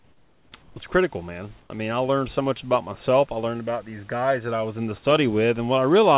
was critical, man. I mean, I learned so much about myself. I learned about these guys that I was in the study with, and what I realized